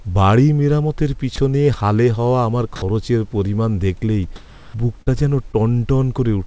বাড়ি মেরামতের পেছনে হালে হওয়া আমার খরচের পরিমাণ দেখলেই বুকটা যেন টনটন করে